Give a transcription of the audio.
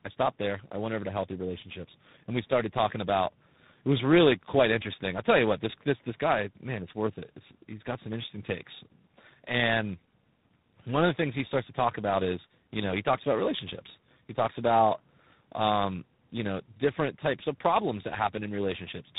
I stopped there. I went over to healthy relationships, and we started talking about. It was really quite interesting. I'll tell you what, this this this guy, man, it's worth it. It's, he's got some interesting takes, and one of the things he starts to talk about is, you know, he talks about relationships. He talks about um, you know, different types of problems that happen in relationships,